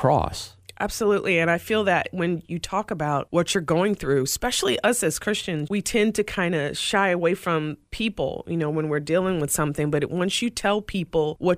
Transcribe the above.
cross. Absolutely. And I feel that when you talk about what you're going through, especially us as Christians, we tend to kind of shy away from people, you know, when we're dealing with something. But once you tell people what